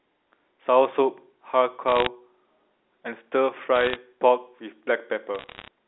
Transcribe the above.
soursop Har Kow and stir fry pork with Black Pepper